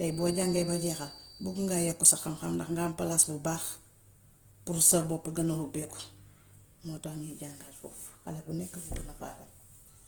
Tay boo jàngee ba jeexal, bug ngaa yokku sa xam-xam ndax nga am palaas bu baax pous sa bopp gën a hubbeeku. Moo tax ñuy jàngale foofu, xale bu nekk bugg na faa dem.